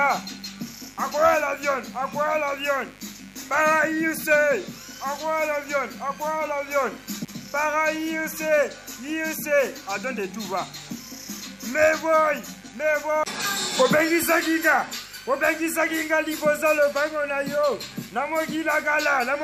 akoya l'avion akoya l'avion para iuse akoya l'avion akoya l'avion para iuse iuse adonde tuba me voy me voy obengisaki nga obekisaki nga liboso lopango na yo namokilaka la